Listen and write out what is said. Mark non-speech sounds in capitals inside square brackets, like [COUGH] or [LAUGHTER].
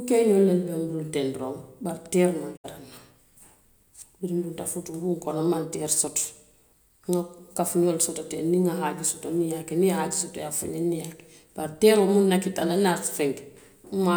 Teeri fula le be n bulu [UNINTELLIGIBLE] niŋ i bee mu fulaŋ ne ti; teeri fula le be n bulu n niŋ i bee mu fulaŋ ne ti, n bee ye sanji taŋ